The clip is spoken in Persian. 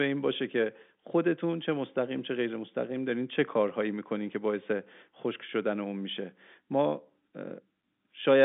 به این باشه که خودتون چه مستقیم چه غیر مستقیم دارین چه کارهایی میکنین که باعث خشک شدن اون میشه ما شاید